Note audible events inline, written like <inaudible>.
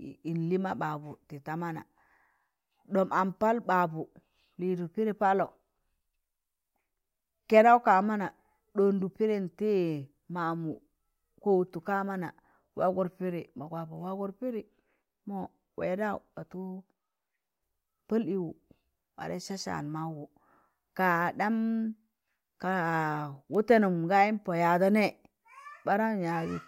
yin lii ma ɓapwu tị ta mana ɗọọm am pal ɓapwu lịdụ pịdị palọ kẹnaụ ka mana ɗọndụ pịdị ma kwobut kamana kwapọ wagụt pịdị mọ wẹẹdaụ watọ pal ịyụ warẹ saa san maụ ka ɗam ka wụtẹnụm gayịm pọ yaịzọ nẹ? <noise> barawụn yaazi.